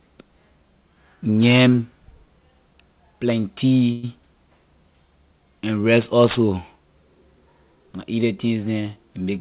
yam plantain and rice also when I eat ley things neh a make